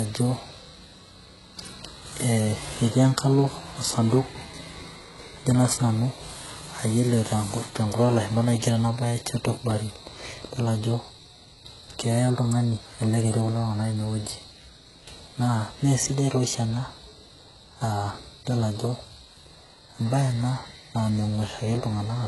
ajo ee etii enkalo osanduk ajo naa sii nanu naa iyiolo ore tenkutuk oolashumpa naa keigero ena bae chato bae. Idol ajo keeya oltungani etii kulo tunganak tene wueji naa mesidai taa oshi ena aah embae ena naa mekweni ake